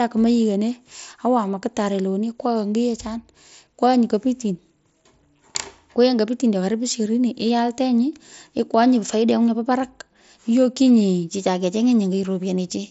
kemei, iyior nee. Owan makit arelon woni akwaghan nguyechan kwighanyi kipichtin kwoenyi kopichtin cho le karibu shirini iyaltenyi. Ikwangyi faideny'u nyopo parak, lyoky nyi chichai, kecheny’enyi akai ropyenichi.